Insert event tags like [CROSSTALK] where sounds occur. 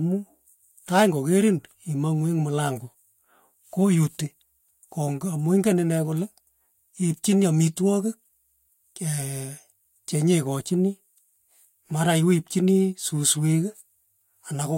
amu tai ng'okerin imang'u eng' mulango koyuti kong' amu ing'en ine kole iipchini amitwokik [HESITATION] chenyekochini, mara iwiipchini susweek ana